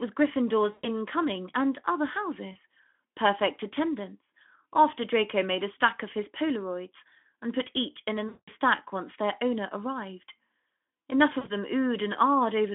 was Gryffindor's incoming and other houses. Perfect attendance, after Draco made a stack of his Polaroids and put each in another stack once their owner arrived. Enough them oohed and aahed over